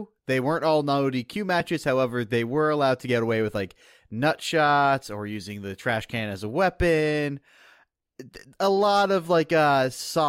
they weren't all no DQ matches. However, they were allowed to get away with like nut shots or using the trash can as a weapon. A lot of like uh, soft